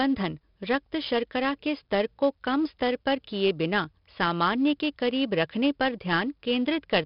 प्रबंधन रक्त शर्करा के स्तर को कम स्तर पर किए बिना सामान्य के करीब रखने पर ध्यान केंद्रित